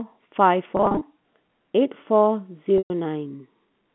five four eight four zero nine